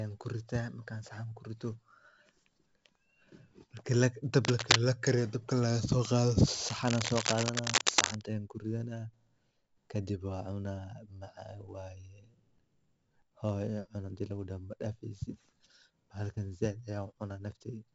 ayaa kuritaa saxan markaa kurito dhab lagu kariyo alagasoo qaado saxan ayaan soqadanaa qaada ayaaan kuridhanaa kadib waa cunaa wlalhi hoo ee cun hadii lagudhoho madhafeesid bahalakan zai ayaa ucunaa